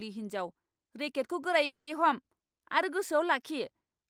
हिन्जाव! रेकेटखौ गोरायै हम आरो गोसोआव लाखि